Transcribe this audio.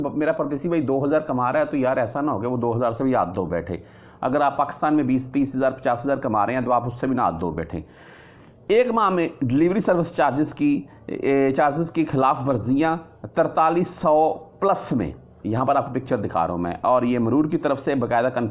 कोई मेरा परदेसी भाई 2000 कमा रहा है तो यार ऐसा ना हो गया वो हज़ार से भी हाथ धो बैठे अगर आप पाकिस्तान में बीस तीस हज़ार पचास हज़ार कमा रहे हैं तो आप उससे भी ना हाथ धो बैठें एक माह में डिलीवरी सर्विस चार्जेस की चार्जेस की खिलाफ वर्जियाँ तरतालीस सौ प्लस में यहाँ पर आपको पिक्चर दिखा रहा हूँ मैं और ये मरूर की तरफ से बाकायदा